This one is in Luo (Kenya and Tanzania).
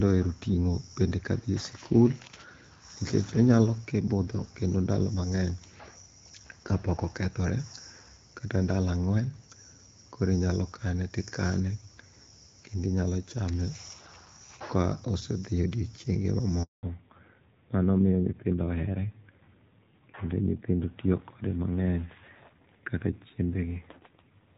ohero tingo' kinde ka thie school kikech onyalo butho kendo ndalo mange'ny kapok okethore kata ndalo ang'wen koro inyalo kane ti kane kendo inyalo chame koa koso odiochienge ma moko mano e ma omiyo nyithindo ohere mano ema omiyo nyithindo ohere kendo nyithindo tiyokode mange'ny kaka chiembgi.